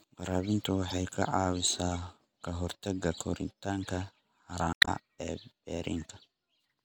Waraabinta waxay ka caawisaa ka hortagga koritaanka haramaha ee berrinka.